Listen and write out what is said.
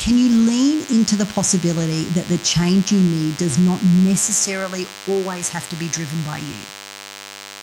Can you lean into the possibility that the change you need does not necessarily always have to be driven by you?